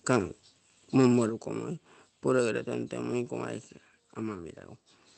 monmorukomoi, te puregere tentemumoi tee nkomma aike ama merogu